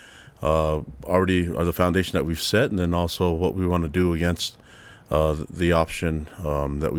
uh, already are the foundation that we've set, and then also what we want to do against uh, the option um, that we